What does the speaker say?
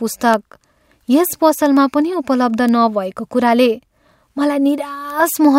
पुस्तक यस पसलमा पनि उपलब्ध नभएको कुराले मलाई निराश